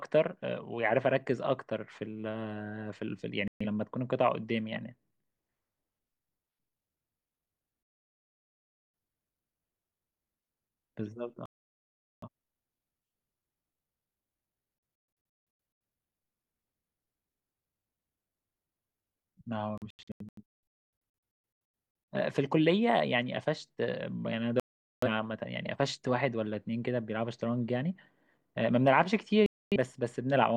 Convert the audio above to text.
اكتر آه، وعارف اركز اكتر في ال في ال في ال- يعني لما تكون القطع قدامي يعني بالظبط لا هو مش لذيذ آه، في الكليه يعني قفشت آه، يعني انا دلوقتي عامه يعني قفشت واحد ولا اتنين كده بيلعبوا شطرنج يعني آه، ما بنلعبش كتير بس بس بنلعب